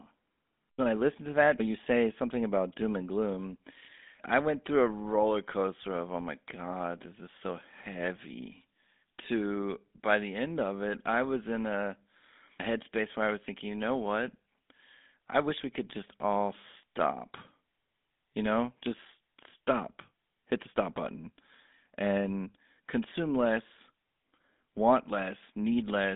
When I listen to that, when you say something about doom and gloom, I went through a roller coaster of, oh my God, this is so heavy. To by the end of it, I was in a headspace where I was thinking, you know what? I wish we could just all stop. You know, just stop. Hit the stop button and consume less, want less, need